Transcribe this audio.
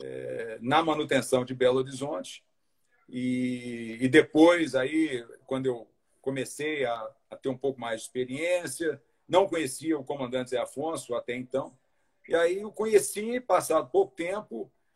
é, na manutenção de Belo Horizonte. E, e, depois aí, quando eu comecei a, a ter um pouco mais de experiência, não conhecia o comandante Zé Afonso até então, e aí eu conheci, passado pouco tempo,